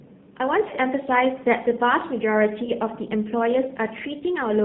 I want to emphasize that the vast majority of the employers are treating our